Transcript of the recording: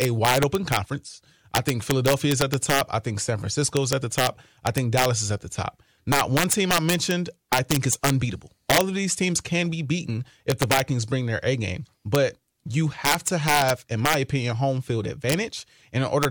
a wide open conference. I think Philadelphia is at the top. I think San Francisco is at the top. I think Dallas is at the top. Not one team I mentioned, I think, is unbeatable. All of these teams can be beaten if the Vikings bring their A game, but you have to have, in my opinion, home field advantage. And in order